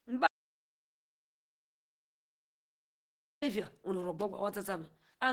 mba. yefia noru. ogbogba. waa tsa-tsa meh. ah